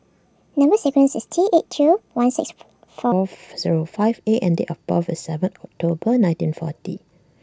Number Sequence is T eight two one six four zero five A and date of birth is seven October nineteen forty